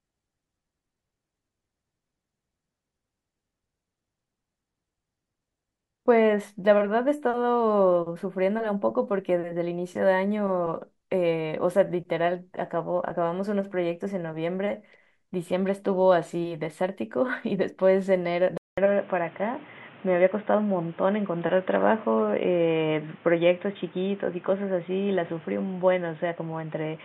Pues la verdad he estado sufriéndola un poco porque desde el inicio de año, eh, o sea, literal, acabó, acabamos unos proyectos en noviembre, diciembre estuvo así desértico y después de enero, de enero para acá me había costado un montón encontrar trabajo, eh, proyectos chiquitos y cosas así, la sufrí un buen, o sea, como entre